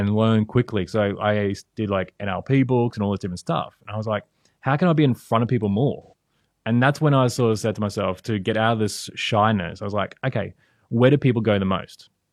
and learn quickly? So I did like NLP books and all this different stuff. And I was like, how can I be in front of people more? And that's when I sort of said to myself to get out of this shyness. I was like, okay, where do people go the most?